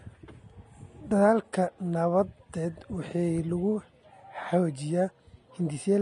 Dadaalka nabadeed waxaa lagu xoojiyay hindiseyaal